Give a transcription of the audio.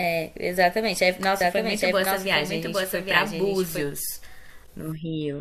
É, exatamente. Aí, nossa, foi muito boa essa viagem. A gente foi pra Búzios, no Rio,